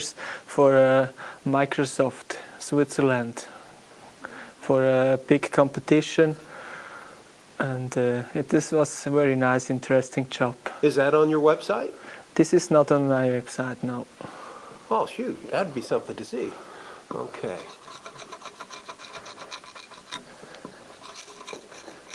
for uh, Microsoft. Switzerland for a big competition. And uh, it, this was a very nice, interesting job. Is that on your website? This is not on my website, no. Oh, shoot, that'd be something to see. Okay.